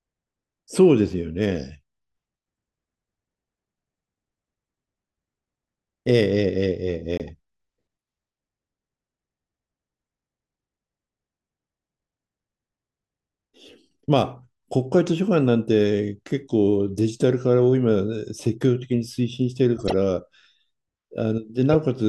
そうですよね。ええええええええ。まあ、国会図書館なんて結構デジタル化を今積極的に推進してるから、あの、で、なおかつ